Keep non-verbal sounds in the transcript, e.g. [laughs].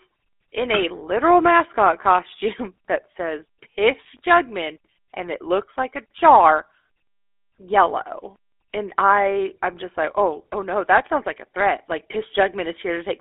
in a [laughs] literal mascot costume [laughs] that says Piss Jugman and it looks like a jar yellow and I I'm just like, oh, oh no, that sounds like a threat. Like Piss Jugman is here to take